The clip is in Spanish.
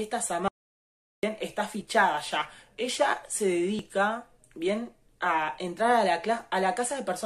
esta Samantha, bien, está fichada ya. Ella se dedica, bien, a entrar a la, a la casa de personas